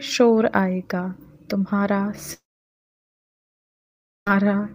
शोर आएगा तुम्हारा हमारा